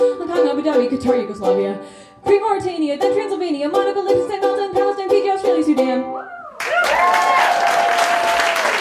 Victoria, Yugoslavia, Pre-Mauritania, then Transylvania, Monaco, Liechtenstein, Malta, Palestine, Fiji, Australia, Sudan.